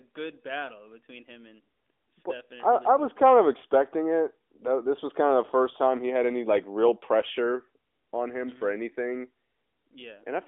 good battle between him and Steph. Really I, I, was kind of expecting it. This was kind of the first time he had any like real pressure on him mm-hmm. for anything. Yeah. And I feel